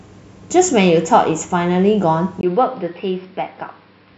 just when you thought it's finally gone you burp the taste back up